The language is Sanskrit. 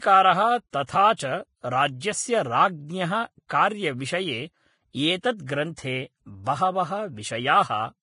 तथा च राज्यस्य राज्ञः कार्यविषये एतद्ग्रन्थे बहवः विषयाः